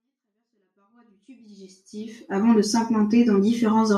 traverse la paroi du tube digestif avant de s'implanter dans différents